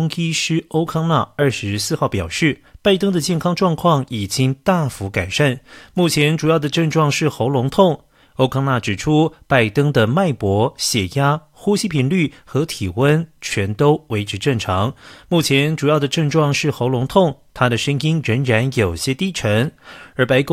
医师欧康纳二十四号表示，拜登的健康状况已经大幅改善，目前主要的症状是喉咙痛。欧康纳指出，拜登的脉搏、血压。呼吸频率和体温全都维持正常。目前主要的症状是喉咙痛，他的声音仍然有些低沉。而白